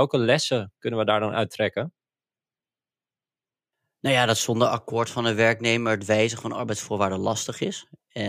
welke lessen kunnen we daar dan uittrekken? Nou ja, dat zonder akkoord van een werknemer het wijzigen van arbeidsvoorwaarden lastig is.